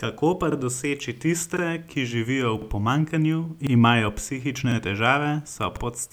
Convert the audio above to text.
Kako pa doseči tiste, ki živijo v pomanjkanju, imajo psihične težave, so pod